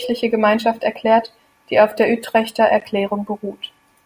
kirchliche Gemeinschaft erklärt, die auf der Utrechter Erklärung beruht.